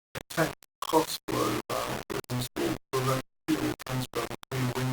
A tank cross-flow valve is installed to prevent fuel transfer between wing